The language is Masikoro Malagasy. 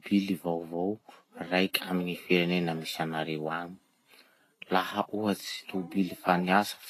tobily vaovao raiky amy gny firenena misy anareo agny? Laha ohatsy tobily fa niasa,